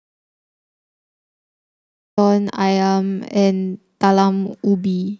John ayam and Talam Ubi